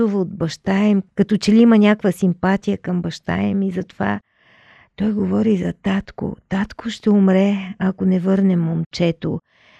от баща им, като че ли има някаква симпатия към баща им и затова той говори за татко. Татко ще умре, ако не върне момчето.